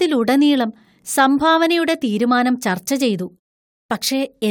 യോഗത്തിലുടനീളം സംഭാവനയുടെ തീരുമാനം ചർച്ച ചെയ്തു, പക്ഷെ